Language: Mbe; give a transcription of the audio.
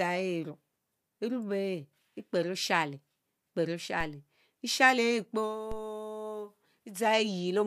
ehh erope, erope ehh ekpero Eshamply yiee le